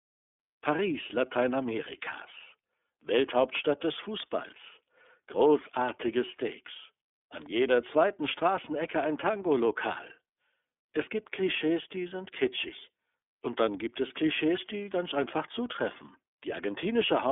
Paris Lateinamerikas. Welthauptstadt des Fußballs. Großartige Steaks. An jeder zweiten Straßenecke ein Tango-Lokal. Es gibt Klischees, die sind kitschig. Und dann gibt es Klischees, die ganz einfach zutreffen. Die argentinische